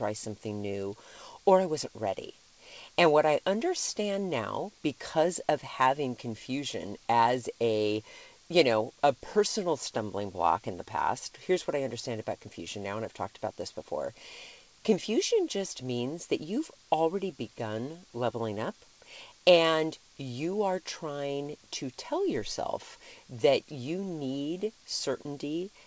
try something new or I wasn't ready. And what I understand now, because of having confusion as a you know, a personal stumbling block in the past. Here's what I understand about confusion now, and I've talked about this before. Confusion just means that you've already begun leveling up and you are trying to tell yourself that you need certainty